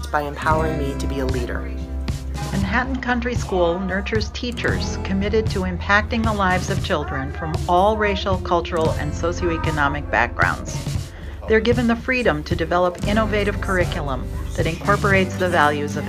It's by empowering me to be a leader. Manhattan Country School nurtures teachers committed to impacting the lives of children from all racial, cultural, and socioeconomic backgrounds they're given the freedom to develop innovative curriculum that incorporates the values of